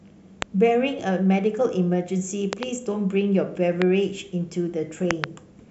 barring a medical emergency please don't bring your beverages into the train